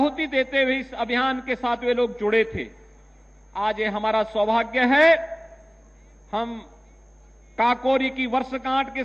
आहुति देते हुए इस अभियान के साथ वे लोग जुड़े थे आज ये हमारा सौभाग्य है हम काकोरी की वर्षगांठ के